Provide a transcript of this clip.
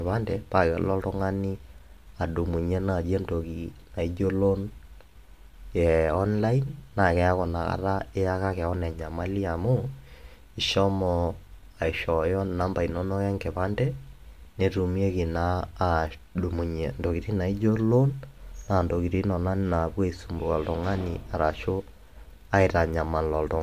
enkipande pakelo oltungani adumunye entoki naijo loan e online na keaku inakata iyaka keon enyamali amu ishomo aishooyo namba inonok enkipande netumieki naa adumunye ntokitin naijo loan na ntokitin nona napuo aitanyamal oltungani ashu aitanyamal